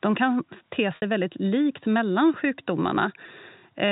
de kan te sig väldigt likt mellan sjukdomarna.